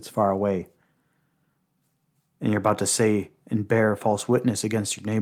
far away. And you're about to say and bear false witness against your